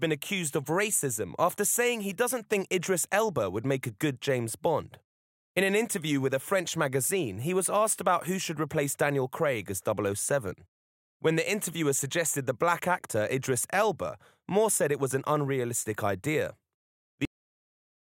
been accused of racism after saying he doesn't think Idris Elba would make a good James Bond. In an interview with a French magazine, he was asked about who should replace Daniel Craig as 007. When the interviewer suggested the black actor Idris Elba, Moore said it was an unrealistic idea. The